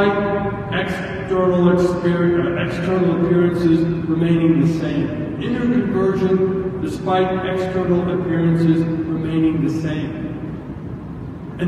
external, uh, external appearances remaining the same. Inner conversion despite external appearances remaining the same. And